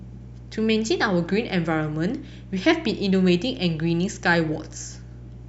to maintain our green environment we have been innovating and greening skywards